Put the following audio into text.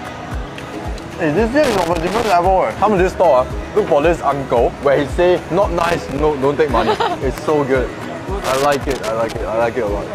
Hey, this is of a different level eh. Come to this store. Eh? Look for this uncle where he say, not nice, no, don't take money. it's so good. I like it, I like it, I like it a lot.